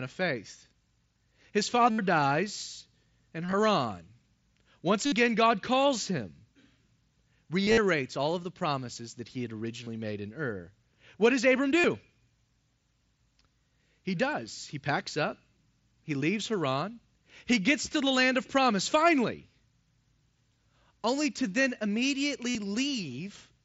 of faith, his father dies in Haran. Once again, God calls him, reiterates all of the promises that he had originally made in Ur. What does Abram do? He does. He packs up, he leaves Haran, he gets to the land of promise, finally only to then immediately leave